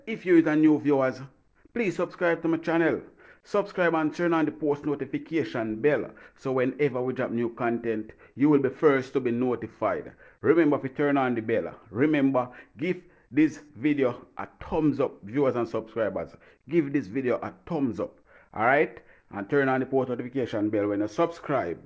if you are new viewers, please subscribe to my channel. Subscribe and turn on the post notification bell so whenever we drop new content, you will be first to be notified. Remember to turn on the bell. Remember, give this video a thumbs up, viewers and subscribers. Give this video a thumbs up. Alright? and turn on the post notification bell when you subscribe.